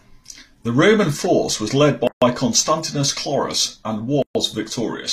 The Roman force was led by Constantius Chlorus, and was victorious.